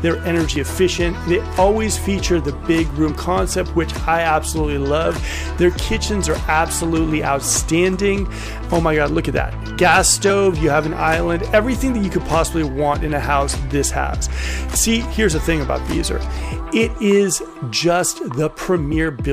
They're energy efficient. They always feature the big room concept, which I absolutely love. Their kitchens are absolutely outstanding. Oh my God, look at that. Gas stove, you have an island, everything that you could possibly want in a house, this has. See, here's the thing about Beazer it is just the premier